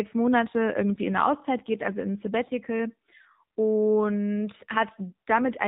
sechs Monate irgendwie in eine Auszeit geht, also in ein Sabbatical und hat damit